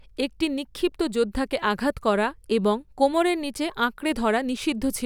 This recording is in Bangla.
একটি নিক্ষিপ্ত যোদ্ধাকে আঘাত করা এবং কোমরের নীচে আঁকড়ে ধরা নিষিদ্ধ